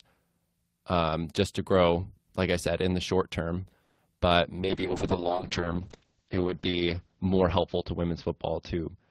um, just to grow. Like I said, in the short term, but maybe over the long term, it would be more helpful to women's football to